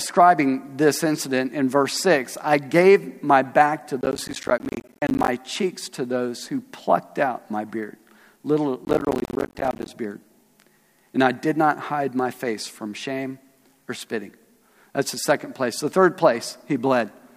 describing this incident in verse 6, I gave my back to those who struck me, and my cheeks to those who plucked out my beard. literally ripped out his beard and I did not hide my face from shame or spitting. That's the second place. The third place, he bled